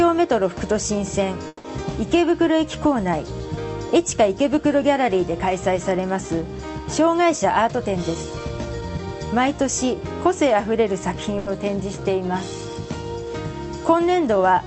京メトロ副都心線池袋駅構内エチカ池袋ギャラリーで開催されます障害者アート展です毎年個性あふれる作品を展示しています今年度は